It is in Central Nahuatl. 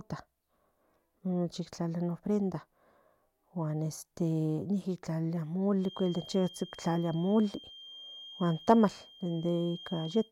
nochi in horrenda iqui tlalia molí guan tamal de nica ahetl